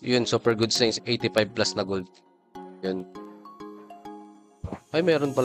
yun, super good things, 85 plus na gold. Yun. Ay, meron pala